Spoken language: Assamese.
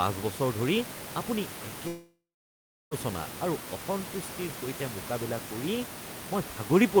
৫ বছৰ ধৰি আপুনি একেৰাহে সমালোচনা আৰু অসন্তুষ্টিৰ সৈতে মোকাবিলা কৰি মই ভাগৰি